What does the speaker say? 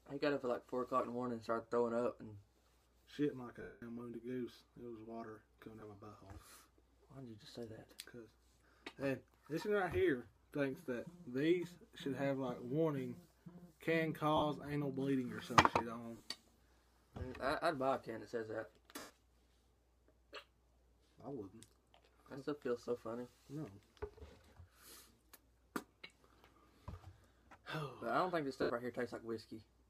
he got up at like four o'clock in the morning and started throwing up and shitting like a damn wounded goose. It was water coming out my butthole. Why did you just say that? Because and this one right here thinks that these should have like warning can cause anal bleeding or some shit on them. I, would buy a can that says that. I wouldn't. That stuff feels so funny. No. but I don't think this stuff right here tastes like whiskey. It